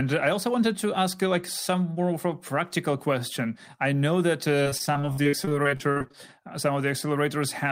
And I also wanted to ask like some more of a practical question. I know that uh, some of the accelerator some of the accelerators